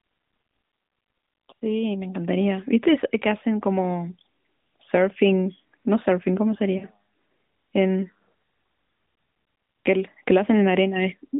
Sí, me encantaría. ¿Viste es- que hacen como surfing? No surfing, ¿cómo sería? En que, l- que lo hacen en arena. Es,